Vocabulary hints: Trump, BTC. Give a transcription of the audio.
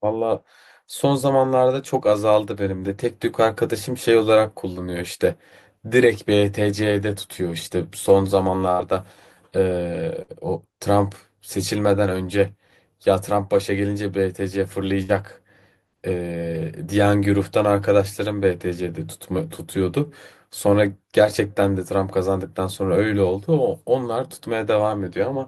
Valla son zamanlarda çok azaldı benim de. Tek tük arkadaşım şey olarak kullanıyor işte. Direkt BTC'de tutuyor işte son zamanlarda eee, o Trump seçilmeden önce ya Trump başa gelince BTC fırlayacak e, Diyangyuruf'tan arkadaşlarım BTC'de tutma, tutuyordu. Sonra gerçekten de Trump kazandıktan sonra öyle oldu. O- onlar tutmaya devam ediyor ama